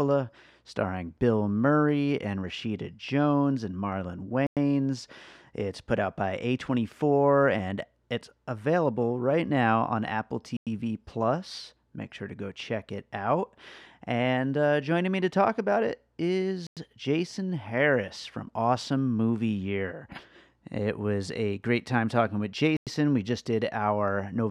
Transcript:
Coppola, starring Bill Murray and Rashida Jones and Marlon Wayans. It's put out by A24 and it's available right now on Apple TV Plus. Make sure to go check it out. And uh, joining me to talk about it is Jason Harris from Awesome Movie Year. It was a great time talking with Jason. We just did our